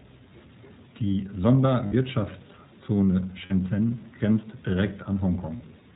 Die Sonderwirtschaftszone Shenzhen grenzt direkt an Hongkong.